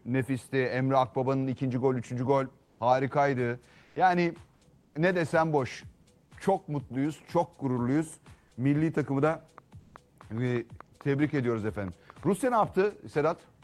nefisti. Emre Akbaba'nın ikinci gol, üçüncü gol harikaydı. Yani ne desem boş. Çok mutluyuz, çok gururluyuz. Milli takımı da e, tebrik ediyoruz efendim. Rusya ne yaptı Sedat?